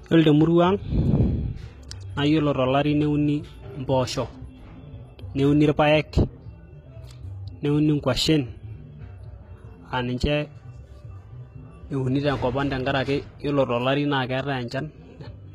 Yiolo temurua aang naa iyiolo tolari neumi impooshok neuni irpaek neuni inkuashen aa ninche euni tenkop tenkaraki Yiolo tolari naaketai enchan